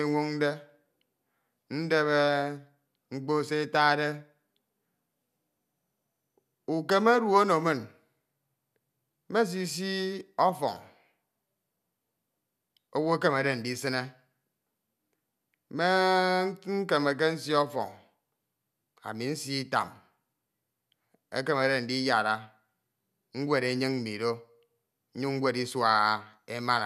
etade ndep eh mkpo se etade. Ukeme edu ono inñ, mmesi sii ọfọñ owu ekemede ndisime me nkemeke nsii ọfọñ ami nsii itam ekemede nditara nwed enyin inb do nnyun nwed isua emana